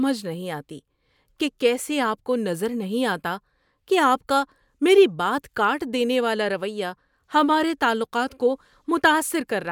سمجھ نہیں آتی کہ کیسے آپ کو نظر نہیں آتا کہ آپ کا میری بات کاٹ دینے والا رویہ ہمارے تعلقات کو متاثر کر